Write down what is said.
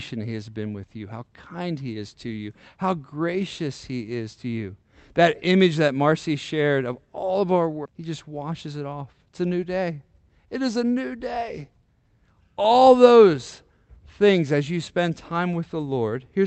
he has been with you, how kind he is to you, how gracious he is to you. That image that Marcy shared of all of our worries, he just washes it off. It's a new day. It is a new day. All those things, as you spend time with the Lord, here's